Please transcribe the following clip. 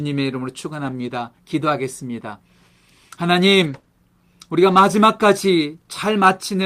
주님의 이름으로 축원합니다. 기도하겠습니다. 하나님, 우리가 마지막까지 잘 마치는